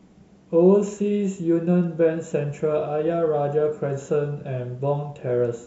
Overseas Union Bank Centre Ayer Rajah Crescent and Bond Terrace